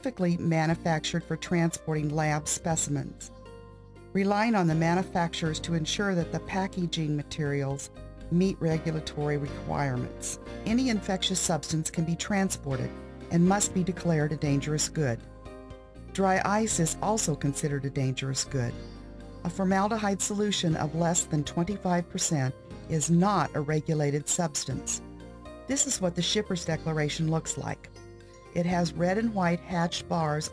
manufactured for transporting lab specimens, relying on the manufacturers to ensure that the packaging materials meet regulatory requirements. Any infectious substance can be transported and must be declared a dangerous good. Dry ice is also considered a dangerous good. A formaldehyde solution of less than 25% is not a regulated substance. This is what the shipper's declaration looks like. It has red and white hatched bars